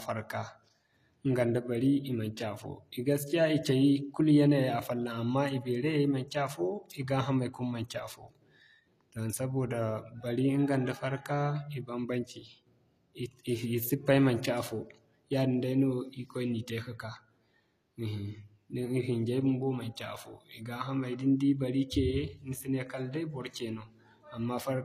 farka ɲga nda bari, i manci afo. I gaskiya i cay kulu yanayay afallaŋ amma i beerayay manci afo, i gaa hamay kuma manci afo. Don sabida bari ɲga nda farka, ibanbanci i siffay manci afo yaadin day no irkoy na i te ka'ka ihin. I hinjay bumbey manci afo i gaa hamay da ni di bari cee, ni si ne kala day boro ce no. Amma farka